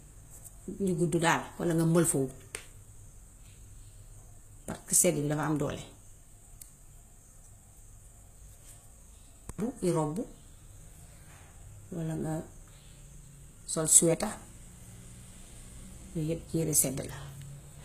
yu guddu daal walla nga mëlfëwu paska sedd bi dama am doole. Robbu walla nga sol sweeta. Yooy yépp ci yëre sedd la.